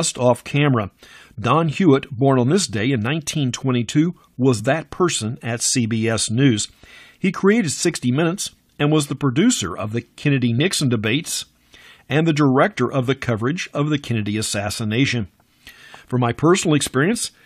off camera. Don Hewitt, born on this day in 1922, was that person at CBS News. He created 60 Minutes and was the producer of the Kennedy Nixon debates and the director of the coverage of the Kennedy assassination. From my personal experience,